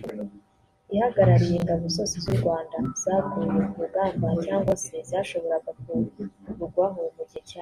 ihagarariye ingabo zose z’u Rwanda zaguye ku rugamba cyangwa se zashoboraga kurugwaho mu gihe